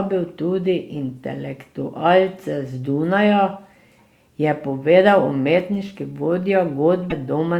tudi intelektualce z Dunaja, je povedal umetniški vodja godbe Domen